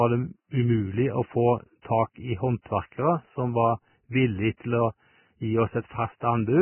var det m umulig å få tak i håndverkere som var villig til å gi oss et fast anbud.